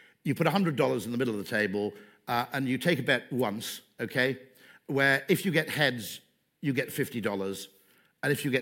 you put $100 in the middle of the table uh, and you take a bet once, okay, where if you get heads, you get $50, and if you get